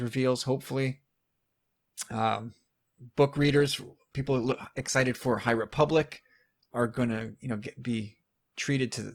reveals. Hopefully, um, book readers, people excited for High Republic, are going to you know get, be treated to